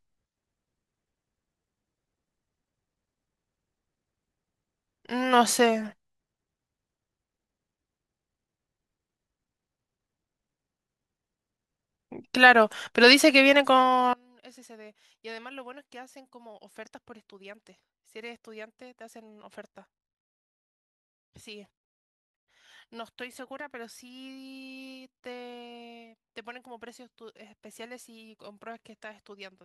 No sé, claro, pero dice que viene con SSD. Y además lo bueno es que hacen como ofertas por estudiantes. Si eres estudiante, te hacen ofertas. Sí. No estoy segura, pero sí te, te ponen como precios tu- especiales y compruebas que estás estudiando,